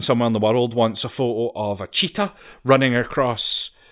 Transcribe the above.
somewhere in the world wants a photo of a cheetah running across